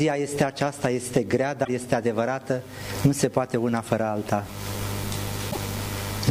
este aceasta, este grea, dar este adevărată, nu se poate una fără alta. Nu